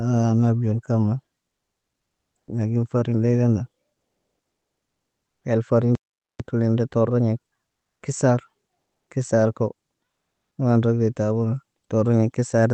mab ɟel kama. Lakin fari ndeegama. El farin tulendo toroɲe. Kisar, kisar ko. Maambəro detabo. Toriɲa ki saad